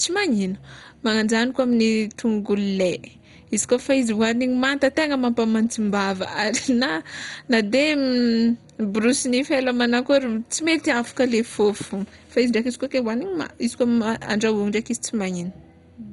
tsy magninona, magnagno zagny koa amin'ny tongolo ley izy kôfa vao hoagniny manta tegna mampamantsim-bava na na de miborosy ela manankory tsy mety afaka le fofogno, fa izy ndraiky izy koa ke hoagniny ma- izy koa handrahogny ndraiky izy tsy maninona.